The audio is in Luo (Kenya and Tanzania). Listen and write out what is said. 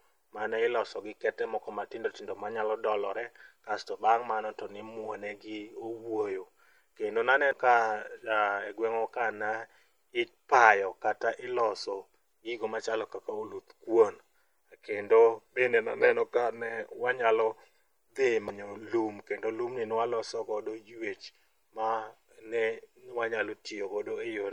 mane iloso gi kete moko matindotindo manyalo dolore kasto bang' mano to nimwone gi owuoyo. Kendo naneno ka e gweng'wa ka ipayo kata iloso gigo machalo kaka oluth kuon kendo bende naneno ka ne wanyalo dhi manyo lum kendo lumni ne waloso godo ywech mane wanyalo tiyogodo e yore